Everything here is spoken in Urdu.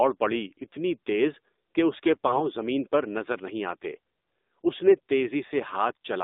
دوڑ پڑی اتنی تیز کہ اس کے پاؤں زمین پر نظر نہیں آتے۔ اس نے تیزی سے ہاتھ چلائے